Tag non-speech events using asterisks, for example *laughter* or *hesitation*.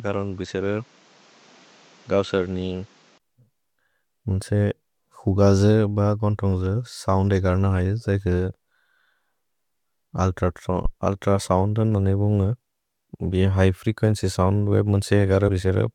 करन् बिसेर गौ सर्नि। *hesitation* मुन्से खुगज ब गोन्तोन्ग् ज सोउन्द् एकर् न है। जैके *hesitation* उल्त्र सोउन्द् न नेबुन्ग् बिए हिघ् फ्रेकुएन्च्य् सोउन्द् बिए मुन्से एकर बिसेर